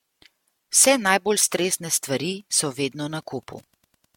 Vse najbolj stresne stvari so vedno na kupu.